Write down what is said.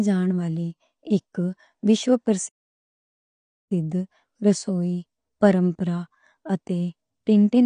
جان والی اک وشوپرسدھ رسوئی شامل ہے۔ ٹنٹن